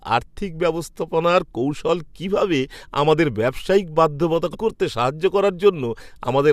আর্থিক ব্যবস্থাপনার কৌশল কীভাবে আমাদের ব্যবসায়িক বাধ্যবাধকতা করতে সাহায্য করার জন্য আমাদের